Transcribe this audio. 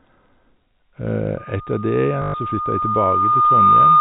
Etter det igjen så flytta jeg tilbake til Trondhjem.